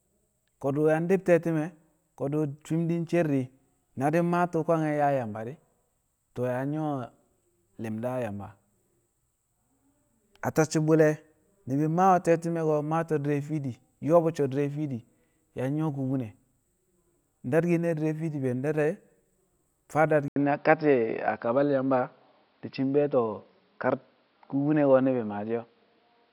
Ko̱du̱ yang dib te̱ti̱me̱ ko̱du̱ fim di̱ cer di̱ na di̱ maa tu̱u̱ kwange̱ nyaa yamba di̱ to yang nyu̱wo̱ li̱mda a yamba. A tacci̱ bu̱le̱ ni̱bi̱ mmaa we̱ te̱ti̱me̱ ko̱ maato̱ di̱re̱ fiidi yo̱o̱ bu so̱ dɪre̱ fiidi yang nyu̱wo̱ kubine dadki̱n ne̱ di̱ɪe̱ fiidi be dad de̱ faa dadki̱n nkati̱ a kabal Yamba di̱ shi̱ be̱e̱to̱ kar kubine ko̱ ni̱bi̱ maashi̱ o̱